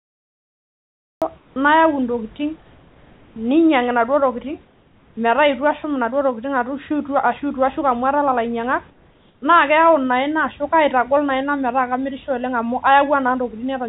intokiting neponunui ainyangu naa kaitagol ina mainyangu aitoki ooleng